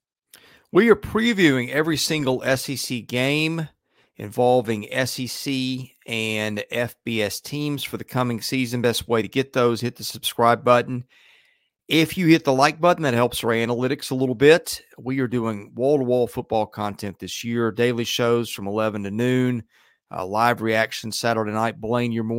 We are previewing every single SEC game involving SEC and FBS teams for the coming season. Best way to get those, hit the subscribe button. If you hit the like button, that helps our analytics a little bit. We are doing wall to wall football content this year, daily shows from 11 to noon, uh, live reaction Saturday night. Blayne, your